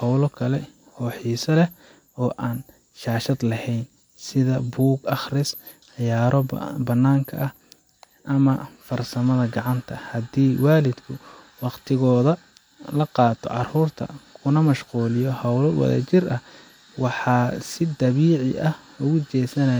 hawlo kale oo xiiso leh oo aan shaashad laheyn sida buug akhris, ciyaaro bannaanka ah, ama farsamada gacanta. Haddii waalidku waqtigooda la qaato carruurta kuna mashquulo hawlo wadajir ah, waxay si dabiici ah uga jeesanayaan